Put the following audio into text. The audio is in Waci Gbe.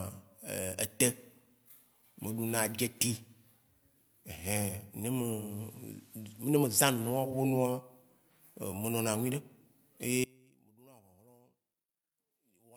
e ete, me ɖuna dzetí, ehĩ. Ne me. ne me zã numawo nenema ƒe nuawo, me nɔna nyuiɖe. Eye